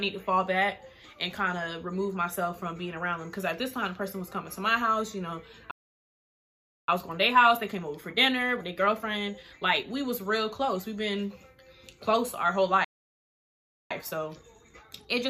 need to fall back and kind of remove myself from being around them. Cause at this time the person was coming to my house, you know, I was going to their house. They came over for dinner with their girlfriend. Like we was real close. We've been close our whole life. So it